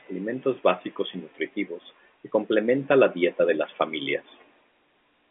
alimentos básicos y nutritivos que complementa la dieta de las familias.